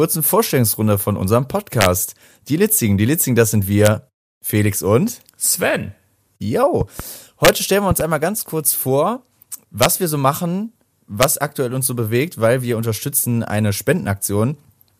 kurzen Vorstellungsrunde von unserem Podcast. Die Litzigen, die Litzigen, das sind wir, Felix und Sven. Yo, heute stellen wir uns einmal ganz kurz vor, was wir so machen, was aktuell uns so bewegt, weil wir unterstützen eine Spendenaktion